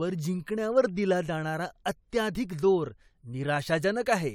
जिंकण्यावर दिला जाणारा अत्याधिक जोर निराशाजनक आहे.